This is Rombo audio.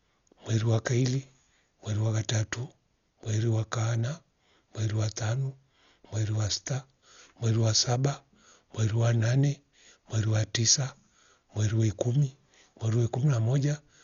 mweru wa kaili, mweru wa katatu, mweru wa kaana, mweru wa tanu, mweru wa sita, mweru wa saba, mweru wa nane, mweru wa tisa, mweru wa ikumi, mweru wa ikumi na moja,